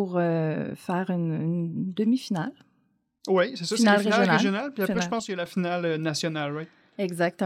euh, faire une, demi-finale. Oui, c'est ça, c'est la finale régionale, puis après, je pense qu'il y a la finale euh, nationale, right? Exactement.